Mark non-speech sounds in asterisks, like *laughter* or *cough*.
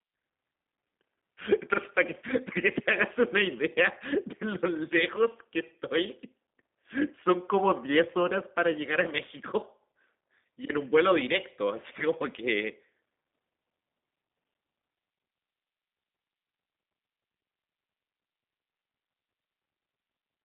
*laughs* Entonces, para que, para que te hagas una idea de lo lejos que estoy Son como 10 horas para llegar a México y en un vuelo directo, así como que...